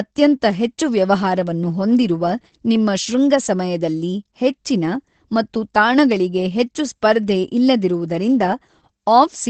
ಅತ್ಯಂತ ಹೆಚ್ಚು ವ್ಯವಹಾರವನ್ನು ಹೊಂದಿರುವ ನಿಮ್ಮ ಶೃಂಗ ಸಮಯದಲ್ಲಿ ಹೆಚ್ಚಿನ , ಮತ್ತು ತಾಣಗಳಿಗೆ ಹೆಚ್ಚು ಸ್ಪರ್ಧೆ ಇಲ್ಲದಿರುವುದರಿಂದ ಆಫ್-